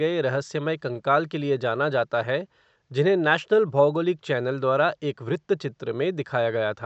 गए रहस्यमय कंकाल के लिए जाना जाता है, जिन्हे नेशनल भौगोलिक चैनल द्वारा एक वृत्तचित्र में दिखाया गया